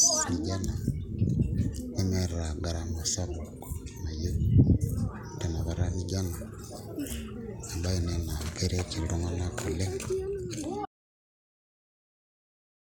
esiai nijio ena nmeeta garama sapuk tenapata nijio ena emabyei ina naa keret iltung'anak oleng'.